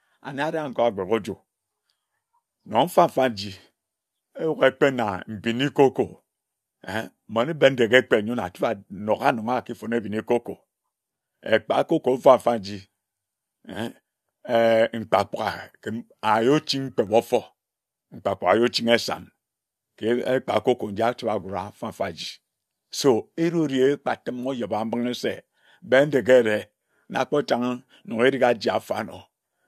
anne areh afor agbek oju, nyor mfa mfa nji eyuk kpe na mbini cocoa ehn mmene Bendeghe kpe nyon atuka anoka noka akifon ebini cocoa, ekpa cocoa mfa mfa joi ehn ehnnn mkpakpiga kin ayochin mkpik ofor mkpakpiga ayochin esam ke ekpa cocoa nji achiba agura mfamfa nji so erore ekpatim ojebambinghi se Bendeghe ereh na akpotangha nyor eriga ajia afanor